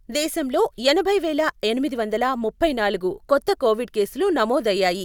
దేశంలో ఎనభైవేల ఎనిమిది వందల ముప్పై నాలుగు కొత్త కోవిడ్ కేసులు నమోదయ్యాయి.